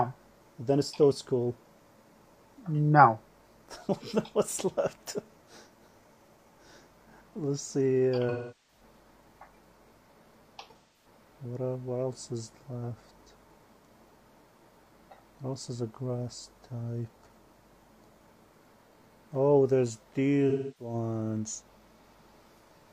Then it's Toedscruel. No. What's left? Let's see. Uh, what, what else is left? What else is a grass type? Oh, there's these ones.